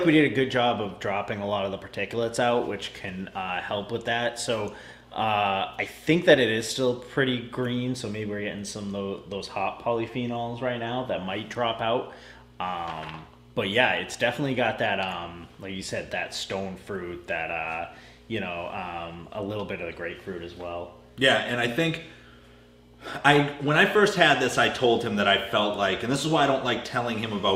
we did a good job of dropping a lot of the particulates out, which can uh, help with that. So uh, I think that it is still pretty green. So maybe we're getting some those, those hot polyphenols right now that might drop out. Um, but yeah, it's definitely got that, um, like you said, that stone fruit, that uh, you know, um, a little bit of the grapefruit as well. Yeah, and I think I when I first had this, I told him that I felt like, and this is why I don't like telling him about